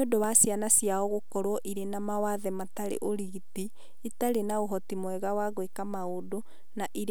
ũndũ wa ciana ciao gũkorũo irĩ na mawathe matarĩ ũgitĩri, itarĩ na ũhoti mwega wa gwĩka maũndũ, na irĩ